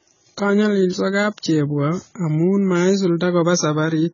Kanyalilso kap chebwa amu maisulda kopa saparit